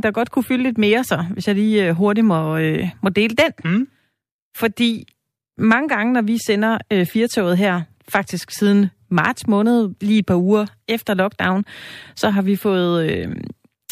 der godt kunne fylde lidt mere, så hvis jeg lige øh, hurtigt må, øh, må dele den. Mm. Fordi mange gange, når vi sender øh, firetoget her, faktisk siden marts måned, lige et par uger efter lockdown, så har vi fået, øh,